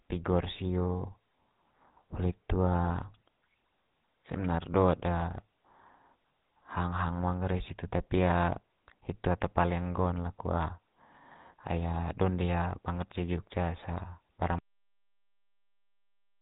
pigor sio poli itu sebenar do'd de hang hang manggarai situ tapi hitu ata paling nggo'n laku ai donde ba ngge ce jogja's barang